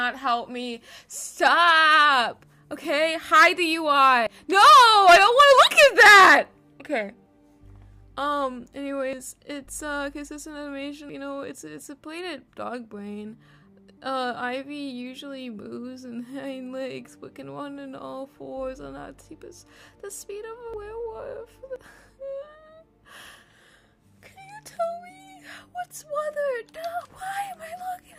not help me. Stop. Okay, hide the UI. No, I don't want to look at that. Okay. Um. Anyways, it's a uh, consistent animation you know it's it's a plated dog brain uh, Ivy usually moves in hind legs, but can run on all fours and at the speed of a werewolf. can you tell me what's weather? No, why am I looking